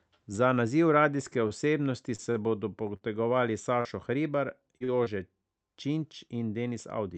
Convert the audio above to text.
Za naziv radijske osebnosti se bodo potegovali Sašo Hribar, Jože Činč in Denis Avdić.